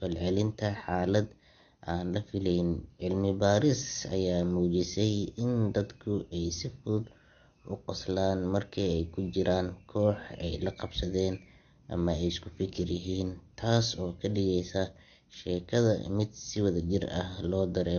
falcelinta xaalad aan la fileyn. Cilmi baaris ayaa muujisay in dadka ay si fudud u qoslaan marka ay ku jiraan koox ay la qabsadeen ama ay isku fikir yihiin, taas oo ka dhigaysa sheekada mid si wadajir ah loo dareemo.